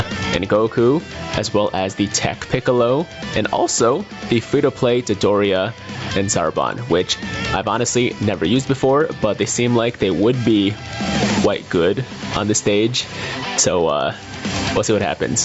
and Goku, as well as the Tech Piccolo, and also the free-to-play Dodoria and Zarbon, which I've honestly never used before, but they seem like they would be quite good on the stage. So uh, we'll see what happens.